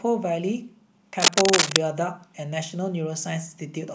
Poh Ville Keppel Viaduct and National Neuroscience Institute of